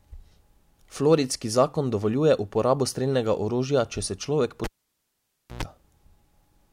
Floridski zakon dovoljuje uporabo strelnega orožja, če se človek